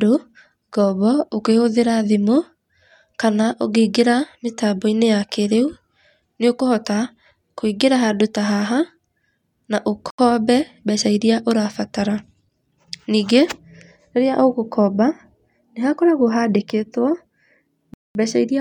andũ ngoombo ũkĩhũthĩra thimũ kana ũngĩingĩra mĩtambo-inĩ ya kĩrĩu, nĩ ũkohota kũingĩra handũ ta haha na ukombe mbeca iria ũrabatara. Ningĩ rĩrĩa ũgũkomba nĩ hakoragwo handĩkĩtwo mbeca iria